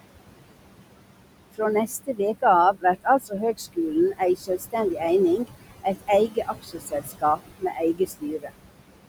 Frå neste veke av vert altså høgskulen ei sjølvstendig eining, eit eige aksjeselskap med eige styre.